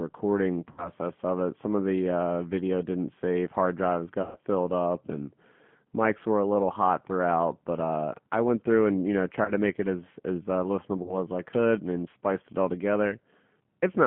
recording process of it. Some of the uh, video didn't save, hard drives got filled up, and mics were a little hot throughout. But uh, I went through and you know tried to make it as as uh, listenable as I could, and then spiced it all together. It's not